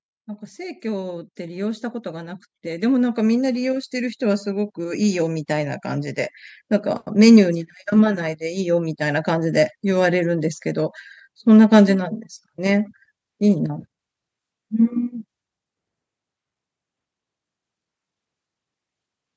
なんか生協って利用したことがなくて、でもなんかみんな利用してる人はすごくいいよみたいな感じで、なんかメニューに悩まないでいいよみたいな感じで言われるんですけど、そんな感じなんですかね。いいな。うん。